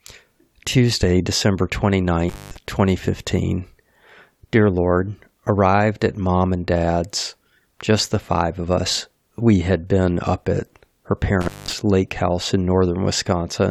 Tuesday, December 29th, 2015. Dear Lord, arrived at mom and dad's, just the five of us. We had been up at her parents' lake house in northern Wisconsin,